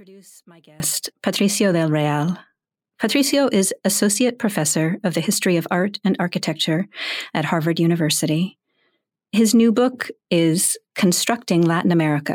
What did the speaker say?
introduce my guest, Patricio del Real. Patricio is Associate Professor of the History of Art and Architecture at Harvard University. His new book is Constructing Latin America